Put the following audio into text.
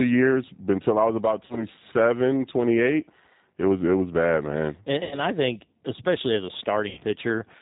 years until I was about 27, 28, it was it was bad, man. And, I think especially as a starting pitcher,